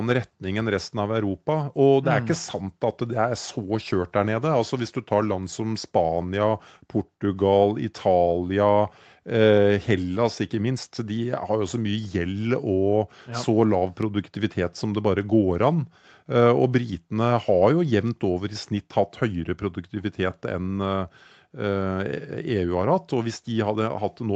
retning enn resten av Europa. Og det er mm. ikke sant at det er så kjørt der nede. Altså Hvis du tar land som Spania, Portugal, Italia, eh, Hellas ikke minst. De har jo så mye gjeld og ja. så lav produktivitet som det bare går an. Eh, og britene har jo jevnt over i snitt hatt høyere produktivitet enn EU eh, e har hatt. Og hvis de hadde hatt nå